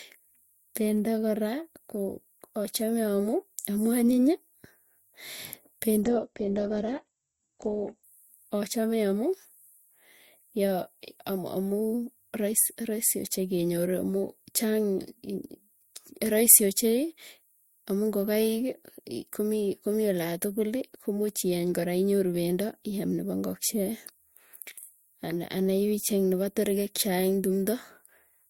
pendo kora koo achame amuu, amuu anyiny. Pendo pendo kora, koo achame amuu yoo amu amuu, rais raisi ochei kenyoru amu chang raisi ochei amuu ngokaiki, komii komii olatukuliimukuuch ieng kora inyoru pendo iam nepo ngokche ana anaicheng nepa terkekia eng tumdo.